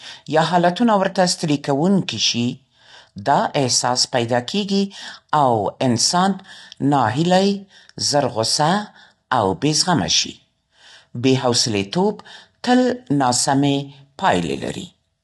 یا حالتونه ورته ستړي‌کوونکي شي، دا احساس پیدا کېږي او انسان ناهیلی، زر غوسه، او بې زغمه شي. بې حوصلې‌توب تل ناسمې پایلې لري.